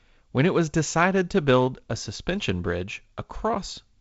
When it was decided to build a suspension bridge across